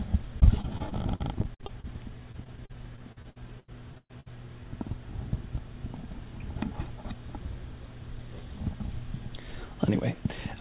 Anyway,